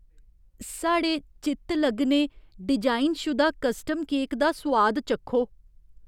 साढ़े चित्तलग्गने डिजाइनशुदा कस्टम केक दा सोआद चक्खो।